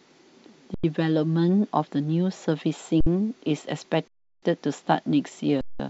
development of the new surfacing is expected to start next year